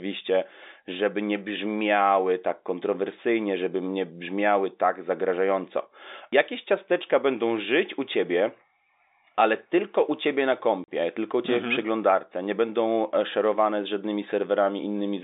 rzeczywiście, żeby nie brzmiały tak kontrowersyjnie, żeby nie brzmiały tak zagrażająco. Jakieś ciasteczka będą żyć u ciebie, ale tylko u ciebie na kompie, tylko u ciebie mhm. w przeglądarce. Nie będą e, szerowane z żadnymi serwerami innymi